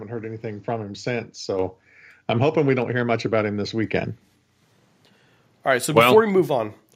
heard anything from him since. So I'm hoping we don't hear much about him this weekend. All right. So well, before we move on,